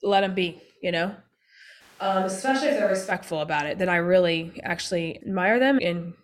let them be, you know? um, especially if they're respectful about it, then I really actually admire them and